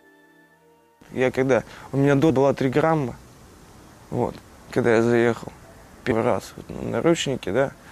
Я когда... У меня доза была 3 грамма, вот, когда я заехал первый раз вот, на наручники, да,